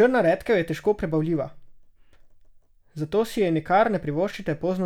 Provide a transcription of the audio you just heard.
Črna redkev je težko prebavljiva, zato si je nikar ne privoščite pozno